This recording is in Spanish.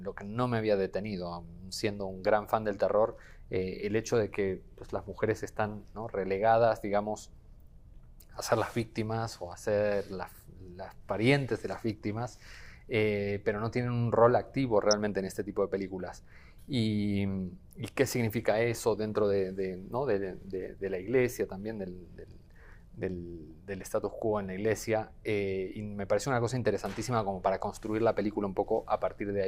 lo que no me había detenido, siendo un gran fan del terror, eh, el hecho de que pues, las mujeres están relegadas, digamos, a ser las víctimas o a ser las, parientes de las víctimas, eh, pero no tienen un rol activo realmente en este tipo de películas. ¿Y, qué significa eso dentro de, la iglesia también, del del, status quo en la iglesia eh, y me parece una cosa interesantísima como para construir la película un poco a partir de